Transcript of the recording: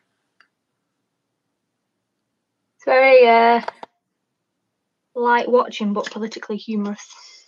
very uh, light watching, but politically humorous.